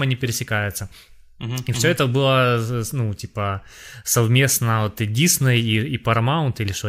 они пересекаются. Mm-hmm. И все mm-hmm. это было, ну, типа, совместно вот и Disney, и, и Paramount, или что,